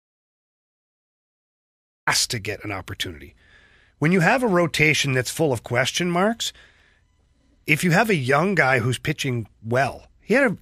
has to get an opportunity when you have a rotation that's full of question marks, if you have a young guy who's pitching well, he had a,